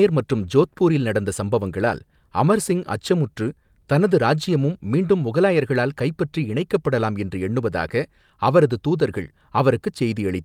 மற்றும் ஜோத்பூரில் நடந்த சம்பவங்களால் அமர் சிங் அச்சமுற்று தனது ராஜ்யமும் மீண்டும் முகலாயர்களால் கைப்பற்றி இணைக்கப்படலாம் என்று எண்ணுவதாக அவரது தூதர்கள் அவருக்குச் செய்தியளித்தனர்.